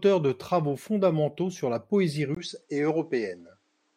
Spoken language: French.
de travaux fondamentaux sur la poésie russe et européenne.